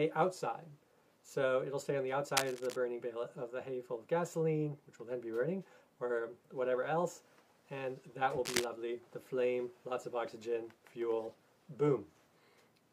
outside. So it'll stay on the outside of the burning bale of the hay full of gasoline, which will then be burning, or whatever else, and that will be lovely. The flame, lots of oxygen, fuel, boom.